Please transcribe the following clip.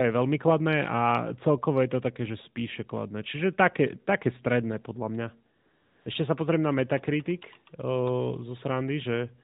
veľmi kladné a celkovo je to také, že spíše kladné. Čiže také, také stredné podľa mňa. Ešte sa pozriem na Metacritic o, eh, zo srandy, že